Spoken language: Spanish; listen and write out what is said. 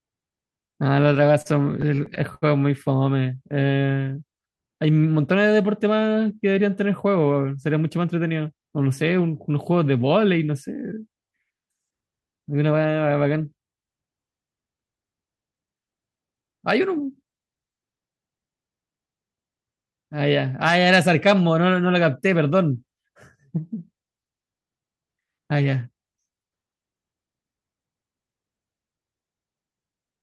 Ah, la otra cosa, el, el juego es muy fome. Eh, hay montones de deportes más que deberían tener juegos, weón. sería mucho más entretenido. O no sé, un- unos juegos de vóley, no sé, una weá bacán. Hay uno. Ah, ya. Ah, ya era sarcasmo, no, no, no lo capté, perdón. Ah, ya.